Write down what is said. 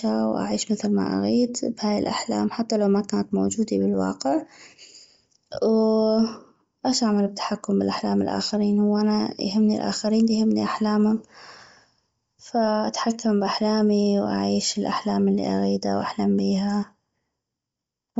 واعيش مثل ما اغيد بهاي الاحلام حتى لو ما كانت موجودي بالواقع واش اعمل بتحكم باحلام الاخرين هو انا يهمني الاخرين ديهمني احلامم فاتحكم باحلامي واعيش الاحلام الي اغيدا واحلم بيها